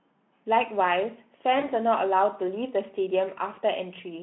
likewise fans are not allowed to leave the stadium after entry